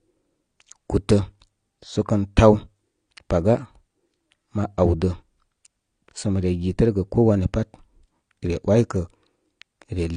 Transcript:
ku̍tə sə kən taw paga ma audə. Sə mə re gitərə. Gə ko wan ya pat re waykə re